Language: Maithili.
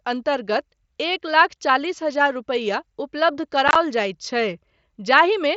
अन्तर्गत एक लाख चालीस हजार रुपैआ उपलब्ध कराओल जाइत छै जाहिमे